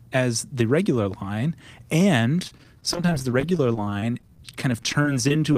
as the regular line, and sometimes the regular line kind of turns into